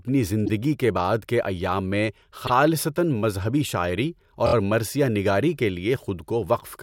اپنی زندگی کے بعد کے ایام میں خالصتًا مذہبی شاعری اور مرثیہ نگاری کے لیے خود کو وقف